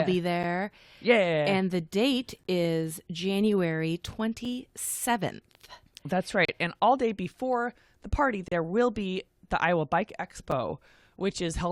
be there. Yeah. And the date is January 27th. That's right. And all day before the party there will be the Iowa Bike Expo, which is held